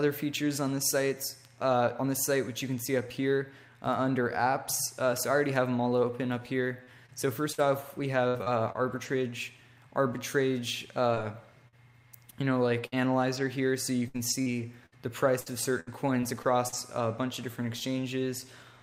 features on this site, uh, on this site, which you can see up here uh, under apps. Uh, so I already have them all open up here. So first off, we have uh, arbitrage, arbitrage, uh, you know, like analyzer here, so you can see the price of certain coins across a bunch of different exchanges.